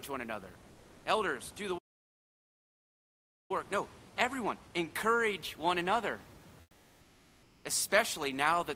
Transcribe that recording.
one another. Elders do the work. No, everyone encourage one another. Especially now that